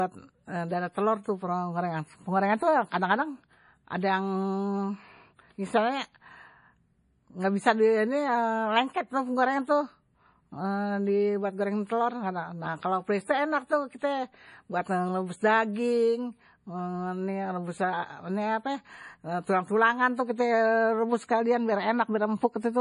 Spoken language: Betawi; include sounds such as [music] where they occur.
dadar telor. Penggorengan tu kadang-kadang ada yang misalnya nggak bisa [hesitation] lengket penggorengan tu. Dibuat goreng telur. Kalau presto tuh enak, kite buat rebus daging, [hesitation] rebus tulang-tulangan itu kite rebus sekalian biar enak, biar empuk.